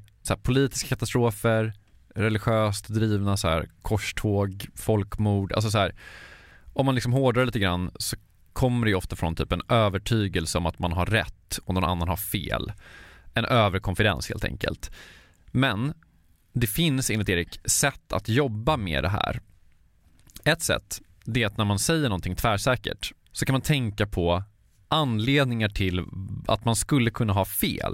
så här, politiska katastrofer, religiöst drivna så här, korståg, folkmord, alltså så här, om man liksom hårdrar lite grann så kommer det ju ofta från typ en övertygelse om att man har rätt och någon annan har fel. En överkonfidens helt enkelt. Men det finns enligt Erik sätt att jobba med det här. Ett sätt det är att när man säger någonting tvärsäkert så kan man tänka på anledningar till att man skulle kunna ha fel.